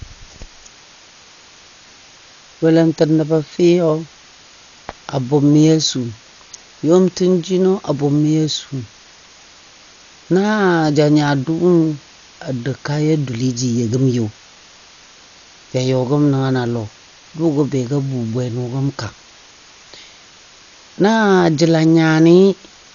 Golantə nəbo fəyo, a bʊmmi a su, yɔtin jino a bʊmmi a su. Naa ja nya dʊ a dou kaya dulli jə you gəm you ja yɔ gəm nəngən a lɔ. Dʊgɔ be ga bum bwenʊ gəm kang. Na jəl a nyani